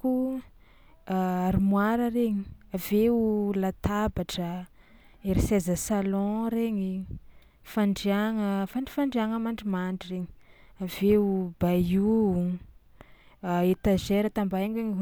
haiko: armoara regny, avy eo latabatra, ery seza salon regny, fandriagna fandridandriagna mandrimandry regny avy eo bahut, étagère ta mba aigny hoe